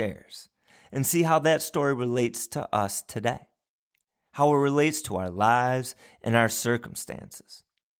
shares and see how that story relates to us today, how it relates to our lives and our circumstances.